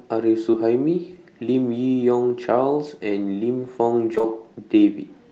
Arif Suhaimi Lim Yi Yong Charles and Lim Fong Jock David